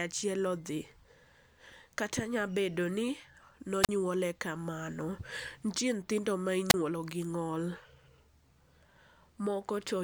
achiel odhi kata nya bedo ni nonyuole kamano. Ntie nthindo minyuolo gi ng'ol , moko to